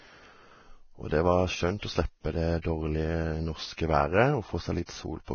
Og det var skjønt å slippe det dårlige norske været og få seg litt sol